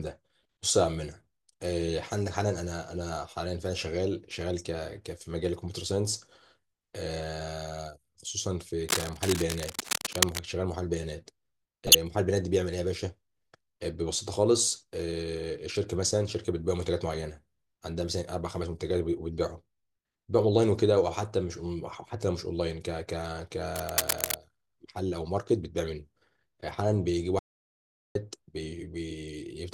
ده بص يا عمنا آه، عندك حالا انا انا حاليا فعلا شغال شغال ك ك- في مجال الكمبيوتر ساينس آه، خصوصا في كمحلل بيانات شغال مح- شغال محلل بيانات آه، محلل بيانات دي بيعمل ايه يا باشا آه، ببساطه خالص آه، الشركه مثلا شركه بتبيع منتجات معينه عندها مثلا اربع خمس منتجات وب- وبتبيعهم بيع اونلاين وكده او حتى مش أون- حتى لو مش اونلاين ك ك ك محل او ماركت بتبيع منه احيانا بيجي واحد بيانات بي بيفتح